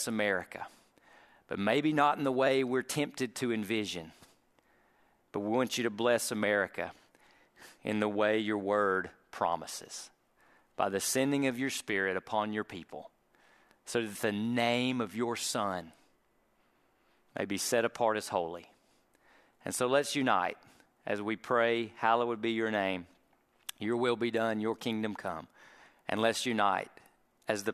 America but maybe not in the way we're tempted to envision. But we want you to bless America in the way your word promises by the sending of your spirit upon your people, so that the name of your son may be set apart as holy. And so let's unite as we pray, Hallowed be your name, your will be done, your kingdom come. And let's unite as the